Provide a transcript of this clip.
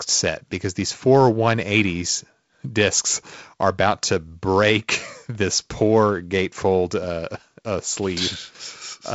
set because these four 180s discs are about to break this poor gatefold uh, uh, sleeve.